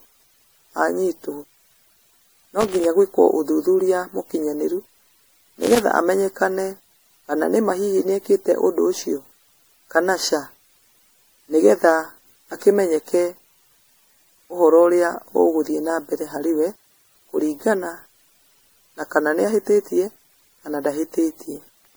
anyitwo, nonginya gwĩkwo ũthuthuri mũkinyanĩru, nĩgetha amenyekane kana nĩma hihi nĩ ekĩte ũndũ ũcio, kana caa, nĩgetha akĩmenyeke ũhoro ũrĩa ũgũthiĩ na mbere harĩwe, kũringana na kana nĩahĩtĩtie, kana ndahĩtĩtie.